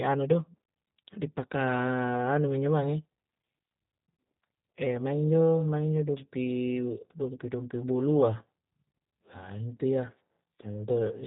anuido dipaka' anumi injo' mange' e' maeng injo', maeng njo' dumpi' dumpi'-dumpi' bulu'a a intu' ya